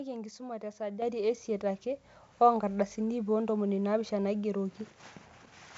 enkisuma tesajati eisiet ake oonkardasini ip ontomoni naapishana naigeroki.